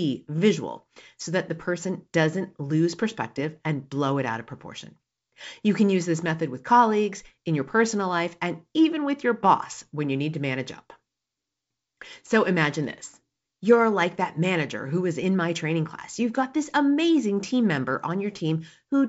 V, visual, so that the person doesn't lose perspective and blow it out of proportion. You can use this method with colleagues, in your personal life, and even with your boss when you need to manage up. So imagine this. You're like that manager who was in my training class. You've got this amazing team member on your team who